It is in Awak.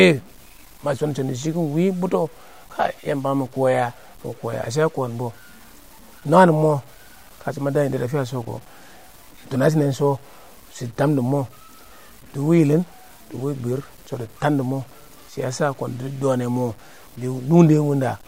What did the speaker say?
ba shinun shɪ dɪ shikin wɪl a koom bɪ nwaan mɪ kashɪ mɪ daam yendedi a fina sho kʊ iɪng sho shɪ tab dɪ mʊ dɪ wɪɪn yɪlɪn dɪ wɪɪn bwir shɪ dɪ tab dɪ mʊ kiɪn dɪ dɪɪn mɪ dɪ nungds wɪɪn iɪng da